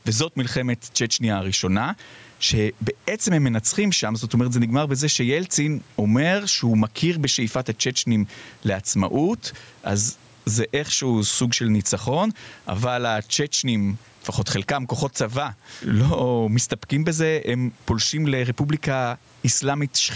וזאת מלחמת צ'צ'ניה הראשונה. שבעצם הם מנצחים שם, זאת אומרת, זה נגמר בזה שילצין אומר שהוא מכיר בשאיפת הצ'צ'נים לעצמאות, אז זה איכשהו סוג של ניצחון, אבל הצ'צ'נים, לפחות חלקם, כוחות צבא, לא מסתפקים בזה, הם פולשים לרפובליקה אסלאמית